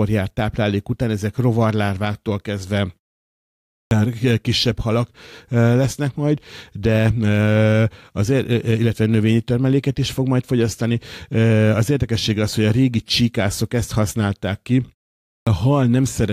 jár táplálék után, ezek rovarlárváktól kezdve akár kisebb halak eh, lesznek majd, de eh, azért, eh, illetve növényi termeléket is fog majd fogyasztani. Az érdekesség az, hogy a régi csíkászok ezt használták ki, a hal nem szereti